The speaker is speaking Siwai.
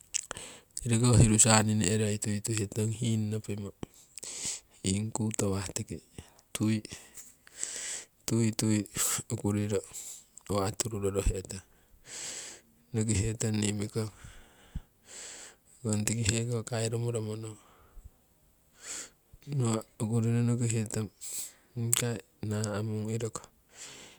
roki hoi hiru sani ne'roi tui tuhetong hiing nopimo hiing kutowah tiki tui, tui okuriro nawa' tururorohe tong ngokihe tong nii mikong tiki heko kairu moromono. Nawa' okuriro ngoki hetong nikai na'mung iroko